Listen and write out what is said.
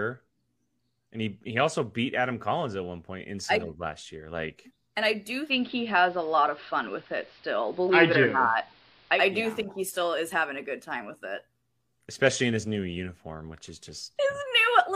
and he he also beat adam collins at one point in single last year like and i do think he has a lot of fun with it still believe I it do. or not i do yeah. think he still is having a good time with it especially in his new uniform, which is just his uh, new